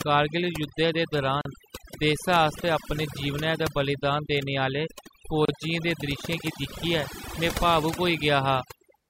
कर्गिल जुद्धै दे दुरान देसै आस्तै अपने जीवनै दा बलिदान देने आह्‌ले फौजियें दे द्रिश्शें गी दिक्खियै में भावुक होई गेआ हा।